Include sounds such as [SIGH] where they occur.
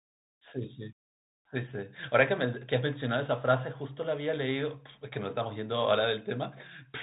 Sí, sí. Sí, sí. Ahora que, men- que has mencionado esa frase, justo la había leído, pf, es que nos estamos yendo ahora del tema, [LAUGHS] pero